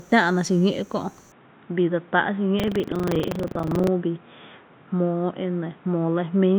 re tä’na xi ñó kö’ bii dse tá’ xiñó’ bii ÿý’ éé’ jy ta núu bi jmó enɇ, jmóo lɇ jmén